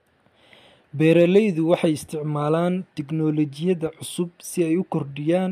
Beeraleydu waxay isticmaalaan tignoolajiyada cusub si ay u kordhiyaan